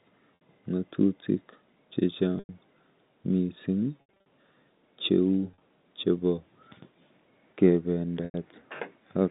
ng'atutik chechang cheu chebo kebendat ak